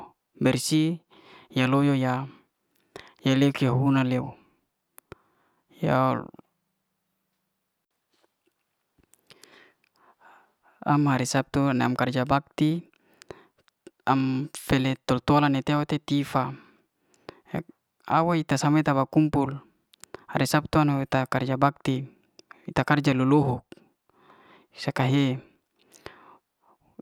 bersih ya loyo ya ya leke huna leu am hari saptu nam karja bakti, am fele to tola ti tifa aw we te bakumpul hari saptu an we te karja bakti. ita karja lo'lohok ya sa he